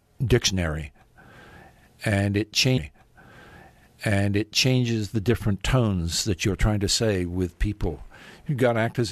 dictionary and it changes the different tones that you're trying to say with people. You've got actors